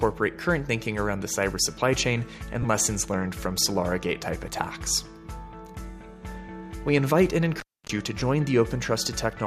incorporate current thinking around the cyber supply chain and lessons learned from Gate type attacks. We invite and encourage you to join the Open Trusted Technology